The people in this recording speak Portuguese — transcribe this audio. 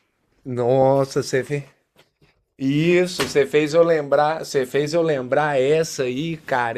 Nossa, você vê. Isso, você fez eu lembrar, você fez eu lembrar essa aí, cara.